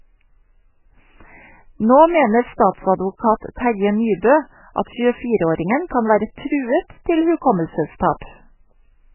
Nå mener statsadvokat Terje Nybøe at 24-åringen kan være truet til hukommelsestap.